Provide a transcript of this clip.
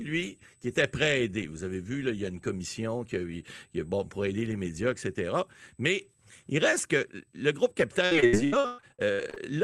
lui, qu'il était prêt à aider. Vous avez vu, là, il y a une commission qui a, bon, pour aider les médias, etc. Mais il reste que le groupe Capital Média, euh, là,